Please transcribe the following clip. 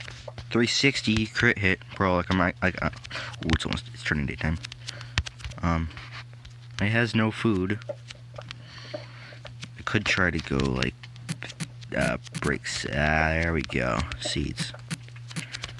360 crit hit, bro. Like I'm like, like uh, oh, it's almost it's turning daytime. Um, it has no food. I could try to go like uh, breaks. Ah, there we go. Seeds.